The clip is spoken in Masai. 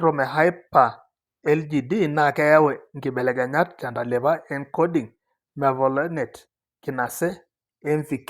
esindirom e Hyper IgD naa keyau inkibelekenyat tentalipa eencoding mevalonate kinase (MVK).